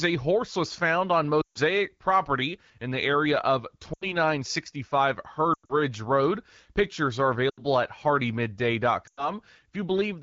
a horse was found on Mosaic property in the area of 2965 Herd Bridge Road. Pictures are available at hardeemidday.com. If you believe